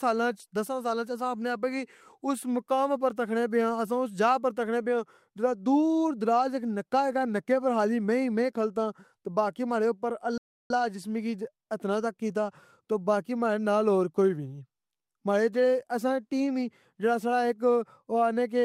سالاں اج دساں سالاں اچ اساں اپنے ابّے کی اُس مقام اپر تکنے پے آں اساں اُس جہ اپر تکنے پے آں جدے دور دراز ایک نکّہ ہیگا نکّے پر خالی میں ہی میں کھلتاں تہ باقی ماڑے اپر اللّٰہ جس مکی اتنا کیتا, تو باقی ماڑے نال ہور کوئی وی نئی, ماڑے جے اساں نی ٹیم ای جیڑا ساڑا اِک او آخنے کہ